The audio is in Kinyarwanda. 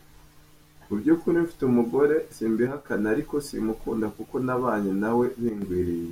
"Mubyukuri mfite umugore simbihakana ariko simukunda kuko nabanye na we bingwiririye.